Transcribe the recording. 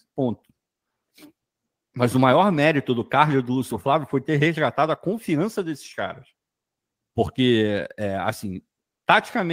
Ponto. Mas o maior mérito do Carlos e do Lúcio Flávio foi ter resgatado a confiança desses caras. Porque, é, assim, taticamente,